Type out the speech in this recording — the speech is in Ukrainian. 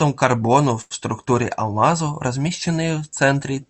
карбону в структурі алмазу розміщений в центрі